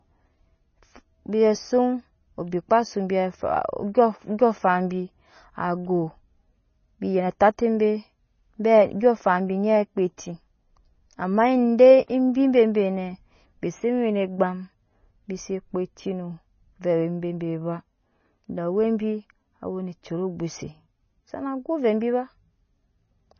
bize suŋ obi kpaa su bi afan bi e suuŋ obi kpaa su bi afaan andyɔɔafan bi ago biyen ta te be bɛ ansyɔɔŋafan binge kpaa eti ama de ebi bebe nɛ bise wene egbam bi se kpa eti no ovɛe̱ bebe ba awɛ bi awene cuok ogbuse sana go ovɛ bi ba